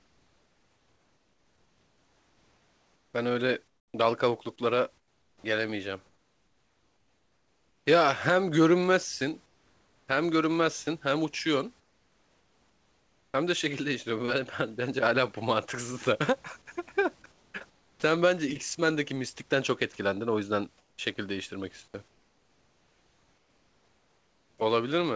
Ben öyle dal kavukluklara gelemeyeceğim. Ya hem görünmezsin, hem görünmezsin, hem uçuyorsun. Hem de şekilde işliyor. Ben, ben- bence hala bu mantıksız da. Sen bence X-Men'deki Mystic'ten çok etkilendin. O yüzden şekil değiştirmek istiyor. Olabilir mi?